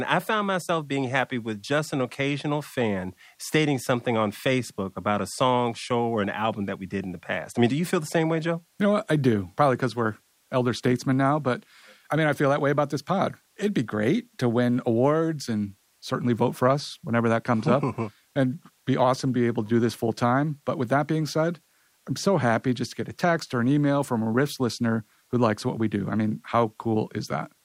I found myself being happy with just an occasional fan stating something on Facebook about a song, show, or an album that we did in the past. I mean, do you feel the same way, Joe? You know what? I do. Probably because we're elder statesmen now, but I mean, I feel that way about this pod. It'd be great to win awards and certainly vote for us whenever that comes up and be awesome to be able to do this full time. But with that being said, I'm so happy just to get a text or an email from a Riffs listener who likes what we do. I mean, how cool is that?